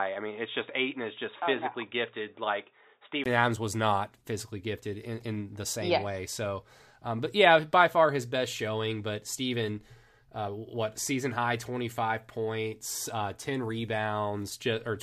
I mean, it's just Ayton is just physically oh, no. gifted. Like Steven Adams was not physically gifted in, in the same yeah. way. So, um, but yeah, by far his best showing. But Steven, uh, what season high 25 points, uh, 10 rebounds, just, or